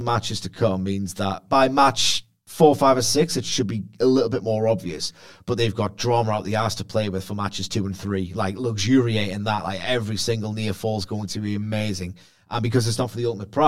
matches to come means that by match four, five, or six, it should be a little bit more obvious. But they've got drama out the ass to play with for matches two and three, like luxuriating that. Like every single near fall is going to be amazing. And because it's not for the ultimate